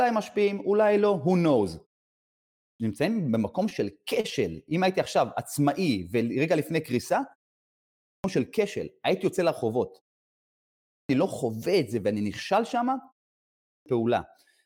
משפיעים, אולי לא, who knows. נמצאים במקום של כשל, אם הייתי עכשיו עצמאי ורגע לפני קריסה, של כשל, הייתי יוצא לרחובות. אני לא חווה את זה ואני נכשל שם, פעולה.